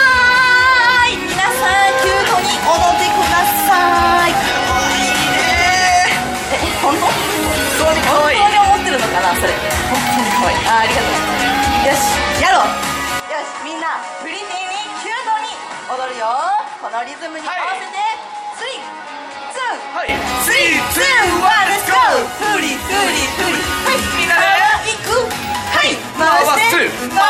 さい皆さんキュートに踊ってくださいえ本当本当に本当に思ってるのかなそれ本当に可愛いあありがとうよしやろうよしみんなプリティにキュート踊るよこのリズムに合わせて、3はい3 1フリフリフリはいみんなでくはい回して回して